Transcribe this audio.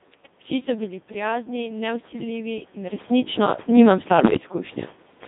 Vsi so bili prijazni, nevsiljivi in resnično nimam slabe izkušnje ...